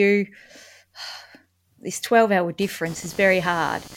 you. This twelve-hour difference is very hard.